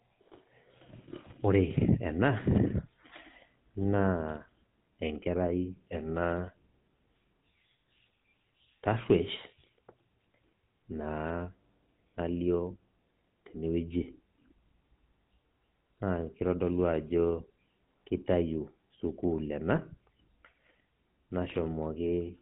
Ore ena, naa enkerai ena tarruesh, naa nalio tenewueji. Naa kitodolu ajo kitayu sukuul ena, nashomoki